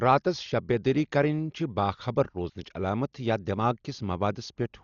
راتس شب بیدٲری کرٕنۍ چھِ باخَبر روزنٕچ علامت یا دٮ۪ماغ کِس مَوادس پٮ۪ٹھ